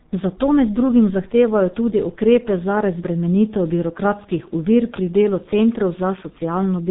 Zato med drugim zahtevajo tudi ukrepe za razbremenitev birokratskih ovir pri delu centrov za socialno